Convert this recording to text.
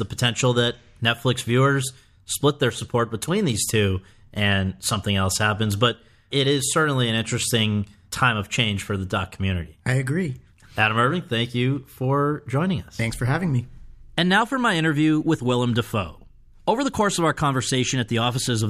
the potential that Netflix viewers split their support between these two and something else happens. But it is certainly an interesting time of change for the doc community. I agree. Adam Irving, thank you for joining us. Thanks for having me. And now for my interview with Willem Dafoe. Over the course of our conversation at the offices of